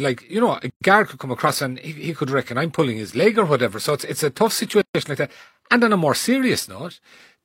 like you know, a guard could come across and he, he could reckon I'm pulling his leg or whatever. So it's it's a tough situation like that. And on a more serious note,